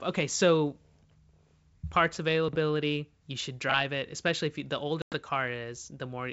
Okay, so parts availability, you should drive it, especially if you, the older the car is, the more